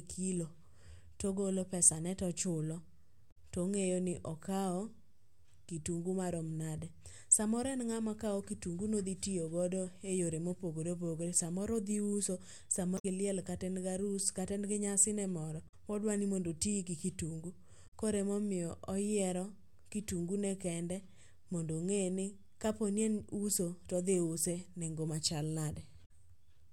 kilo to ogolo pesa ne to ochulo.to ong'eyo ni okawo kitung ma rom nade. Saa moro en ng'a ma kawo kitungu ni odhi tiyo go e yore ma opogore opogore sa moro odhi uso, sa moro gi liel kata en gi arus kata en gi nyasi ne moro odwani mondo oti gi kitungu koro ema omiyo oyiero kitungu ne kende mondo onge ni ka po ni en uso to odhi use e nengo ma chal nade.